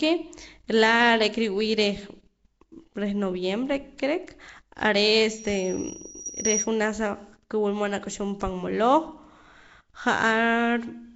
laa' re'ka riwii' rej reh noviembre kereek are' este re' jenaj ke wulmood nak'uxum pan moloj ja'ar